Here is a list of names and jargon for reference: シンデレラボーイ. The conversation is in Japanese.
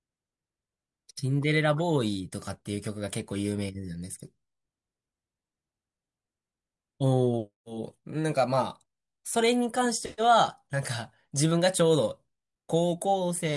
シンデレラボーイとかっていう曲が結構有名なんですけど。おお、なんかまあ、それに関しては、なんか自分がちょうど高校生